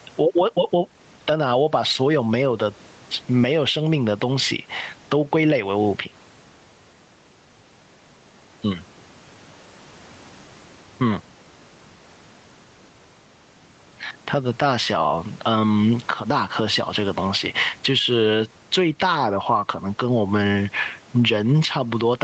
我我我我，等等啊，我把所有没有的、没有生命的东西都归类为物品。嗯嗯它的大小，嗯，可大可小。这个东西就是最大的话，可能跟我们人差不多